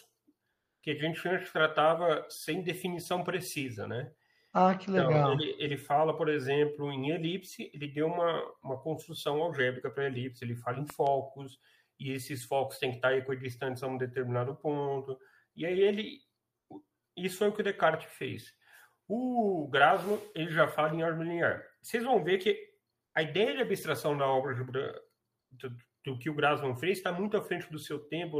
que a gente antes tratava sem definição precisa, né? Ah, que então, legal. Então, ele, ele fala, por exemplo, em elipse, ele deu uma, uma construção algébrica para elipse, ele fala em focos, e esses focos têm que estar equidistantes a um determinado ponto, e aí ele isso é o que o Descartes fez. O Grasmo, ele já fala em ordem linear. Vocês vão ver que a ideia de abstração da obra do, do que o Grasman fez está muito à frente do seu tempo,